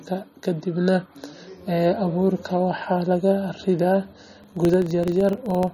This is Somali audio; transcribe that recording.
kadibna abuurka waxaa lagu riddaa godad yar yar oo